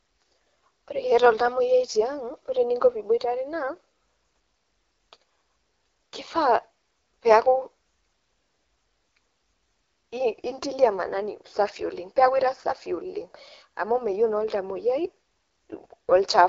Ore iata oltamuoyiai ting' ore eninko teniboitare naa kifaa pee eku intilia maanani usafi oleng' peeku ira safi oleng' amu meyieu naa oltamuoyiai olchafu